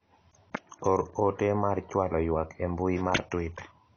or ote mar chwalo ywak e mbui mar twita